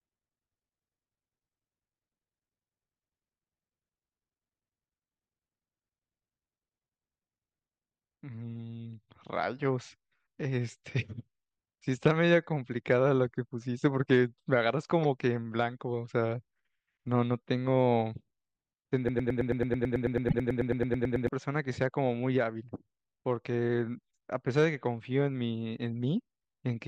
mm, rayos, este. Sí está media complicada lo que pusiste porque me agarras como que en blanco, o sea, no, no tengo, tendría persona que sea como muy hábil, porque a pesar de que confío en mi, en mí, en que